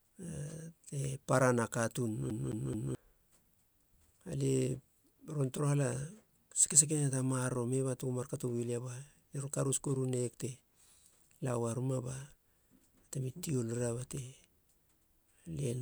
a te parana a katuun. Alie ron torohala sekeseke ta maroro meba tego markato ui lia bal, lie ron karos koru neieg te laueruma ba temi tiolira bate lenera